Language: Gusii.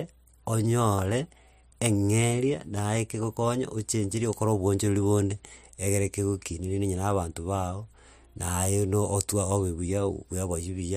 onyooore eng'eria, naye kigokonye ochenchiri okore obwochorori bonde, egere kegokinie rende onye na abanto bago, naye no otwa obe buya, bweboyie buya,